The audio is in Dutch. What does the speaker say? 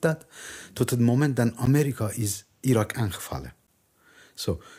dat. Tot het moment dat Amerika is Irak aangevallen. Zo, so,